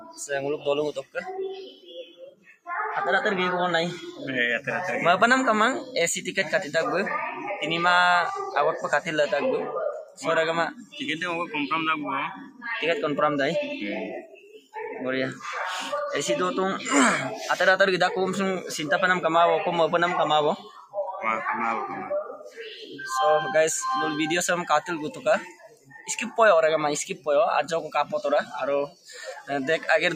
Seng লোক দলং উদককে আতার আতার গিয়ে কোন নাই মাপা নাম কামাং এ সি টিকিট কাটি থাকবে তিনিমা আগত পা কাটিলে থাকবে সরাগামা টিকিটে মো কনফার্ম থাকবো टिकट कन्फर्म दाइ बढ़िया ऐसी तो तुम आतर आतर गिदा कुम सुन सिंता पनम कमावो कुम अपनम कमावो हाँ कमावो कमावो so guys nul video sam katil gutuka skip poyo orang mah skip poyo aja aku kapot ora aro eh, dek akhir